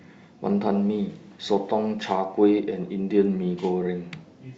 Wantan Mee Sotong Char Kway and Indian Mee Goreng